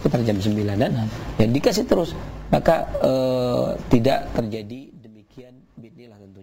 sekitar jam 9 dan, hmm. ya dikasih terus maka e, tidak terjadi demikian bidnilah tentunya